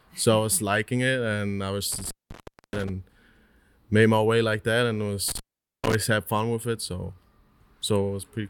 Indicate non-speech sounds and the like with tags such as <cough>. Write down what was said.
So I was <laughs> liking it and I was and made my way like that and was always had fun with it, so so it was pretty